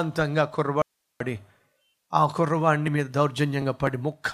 అమాంతంగా కుర్రవాడి పడి ఆ కుర్రవాడిని మీద దౌర్జన్యంగా పడి ముక్కలు